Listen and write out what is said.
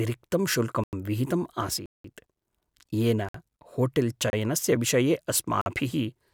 अतिरिक्तं शुल्कं विहितम् आसीत्, येन होटेल्चयनस्य विषये अस्माभिः